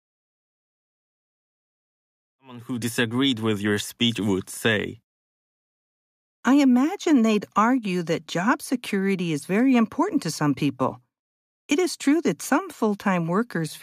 questions. What do you think someone who disagreed with your speech would say? I imagine they'd argue that job security is very important to some people. It is true that some full time workers